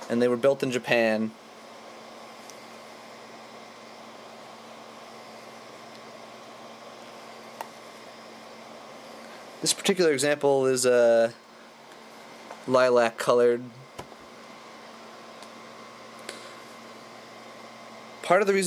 and they were built in Japan. This particular example is a uh, lilac colored part of the reason